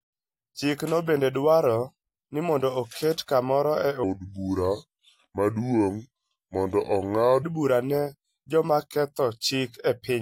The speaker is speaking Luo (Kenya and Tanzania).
Chikno bende dwaro ni mondo oket kamoro e Od Bura Maduong ' mondo ong'ad bura ne joma ketho chik e piny